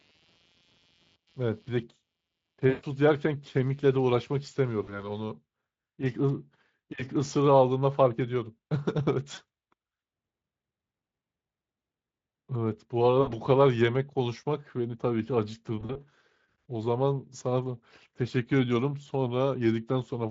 Evet bir de fast food yerken kemikle de uğraşmak istemiyorum onu ilk ı- ilk ısırığı aldığında fark ediyorum. Evet. Evet bu arada bu kadar yemek konuşmak beni tabii ki acıktırdı. O zaman sana da teşekkür ediyorum. Sonra yedikten sonra